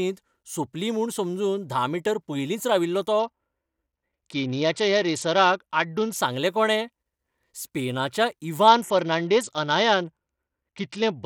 सोंपली म्हूण समजून धा मीटर पयलींच राविल्लो तो? केनियाच्या ह्या रेसराक आड्डून सांगलें कोणे? स्पेनाच्या इव्हान फॅर्नांडेज अनायान. कितलें